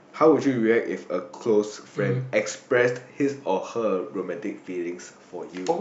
how would you react if a close friend express his or her romantic feeling for you